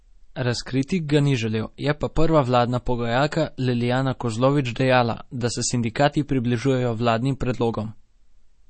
Razkriti ga ni želel, je pa prva vladna pogajalka Lilijana Kozlovič dejala, da se sindikati približujejo vladnim predlogom.